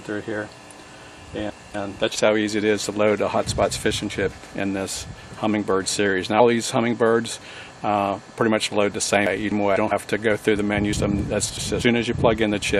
through here. And that's how easy it is to load a Hotspots fishing chip in this Humminbird series. Now all these Humminbirds uh, pretty much load the same way. You don't have to go through the menu system. As soon as you plug in the chip,